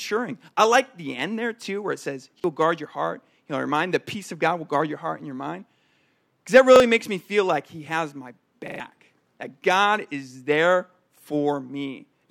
reassuring. I like the end there too, where it says, He'll guard your heart, He'll remind the peace of God will guard your heart and your mind. Because that really makes me feel like He has my back, that God is there for me. It